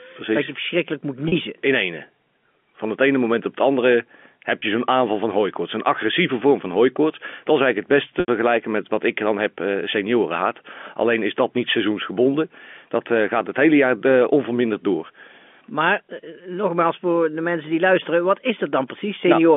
Dat je verschrikkelijk moet niezen. In ene. Van het ene moment op het andere heb je zo'n aanval van hooikoorts. Een agressieve vorm van hooikoorts. Dat is eigenlijk het beste te vergelijken met wat ik dan heb, uh, seniorenhaat. Alleen is dat niet seizoensgebonden. Dat eh, gaat het hele jaar eh, onverminderd door. Maar nogmaals voor de mensen die luisteren, wat is dat dan precies, nou,